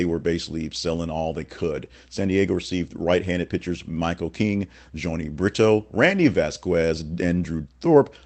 were basically selling all they could. San Diego received right handed pitchers Michael King, Jhony Brito, Randy Vasquez, and Drew Thorpe,